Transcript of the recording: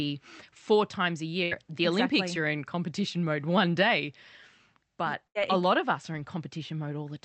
four times a year. The exactly. Olympics, you're in competition mode one day. But yeah, it, a lot of us are in competition mode all the